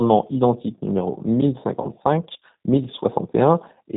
amendements identiques numéros mille cinquante-cinq, mille soixante et un et